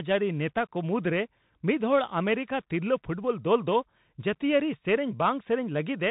ᱨᱟᱡᱽᱟᱹᱨᱤ ᱱᱮᱛᱟ ᱠᱚ ᱢᱩᱫᱽᱨᱮ ᱢᱤᱫᱦᱚᱲ ᱟᱢᱮᱨᱤᱠᱟ ᱛᱤᱨᱞᱟᱹ ᱯᱷᱩᱴᱵᱚᱞ ᱫᱚᱞ ᱫᱚ ᱡᱟᱹᱛᱤᱭᱟᱹᱨᱤ ᱥᱮᱨᱮᱧ ᱵᱟᱝ ᱥᱮᱨᱮᱧ ᱞᱟᱹᱜᱤᱫᱼᱮ